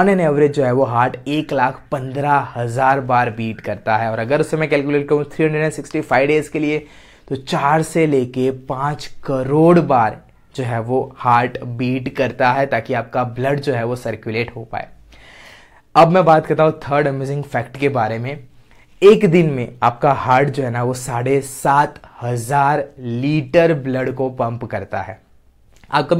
on an average जो है वो हार्ट एक लाख पंद्रह हज़ार बार बीट करता है और अगर उससे मैं कैलकुलेट करूँ three hundred and sixty five days के लिए तो चार से लेके पाँच करोड़ बार जो है वो हार्ट बीट करता है ताकि आपका ब्लड जो है वो सर्कुलेट हो पाए अब मैं बात करता हूँ थर्ड अमेजिंग फैक्ट के बारे में एक दिन में आपका हार्ट जो है ना वो साढ़े सात हज़ार लीटर ब्लड को पंप करता है आप कभी